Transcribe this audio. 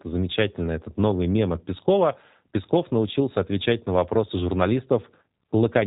это замечательно, этот новый мем от Пескова, Песков научился отвечать на вопросы журналистов